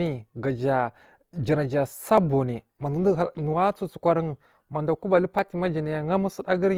yaranuyi gaja ja naja asa bune wan a su sukurnu ina duwo akuba alupatima ja nai aha musu da guriyi